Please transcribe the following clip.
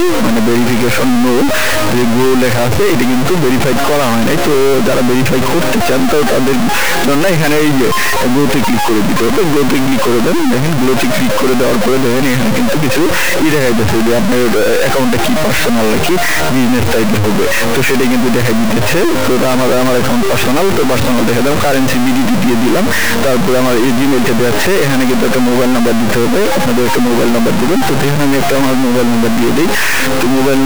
মানে verification no যে গো লেখা আছে এটা কিন্তু ভেরিফাইড করা হয় নাই তো যারা ভেরিফাই করতে চান তো তাদের জন্য এখানে এই যে গোতে ক্লিক করে দিতে হবে গোতে ক্লিক করে দেন দেখেন গ্লোতে ক্লিক করে দেওয়ার পরে দেখেন এখানে কিন্তু কিছু ই দেখাইতেছে যে আপনার অ্যাকাউন্টটা কি পার্সোনাল নাকি বিজনেস টাইপের হবে তো সেটা কিন্তু দেখাই দিতেছে তো আমার আমার অ্যাকাউন্ট পার্সোনাল তো পার্সোনাল দেখা দিলাম কারেন্সি বিডিটি দিয়ে দিলাম তারপরে আমার এই জিমেলটা দেওয়াচ্ছে এখানে কিন্তু একটা মোবাইল নাম্বার দিতে হবে আপনাদের একটা মোবাইল নাম্বার দিবেন তো এখানে আমি একটা আমার মোবাইল নাম্বার দিয়ে দিই তো মোবাইল